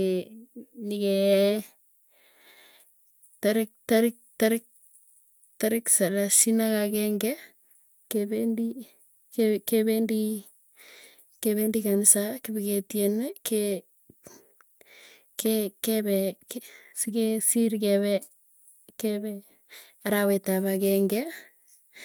nyikee tarik tarik, tarik tarik salasin ak ageng'e kependi krpe kependi kanisa. Kipiketieni ke ke kepe ke sikee siir kepe kepe arawet ap ageng'e.